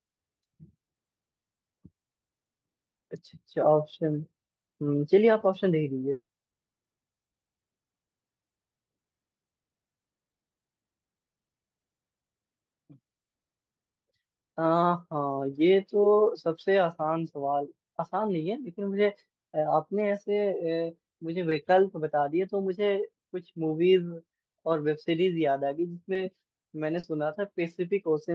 अच्छा अच्छा ऑप्शन हम्म, चलिए आप ऑप्शन दे दीजिए हाँ हाँ ये तो सबसे आसान सवाल आसान नहीं है लेकिन मुझे अ, आपने ऐसे अ, मुझे विकल्प बता दिए तो मुझे कुछ मूवीज और वेब सीरीज याद आ गई जिसमें मैंने सुना था पैसिफिक ओशन